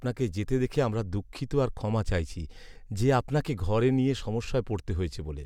আপনাকে যেতে দেখে আমরা দুঃখিত আর ক্ষমা চাইছি যে আপনাকে ঘর নিয়ে সমস্যায় পড়তে হয়েছে বলে।